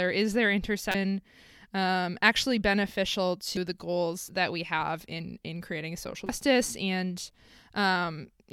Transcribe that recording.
Is there intersection? Um, actually beneficial to the goals that we have in in creating social justice and um, you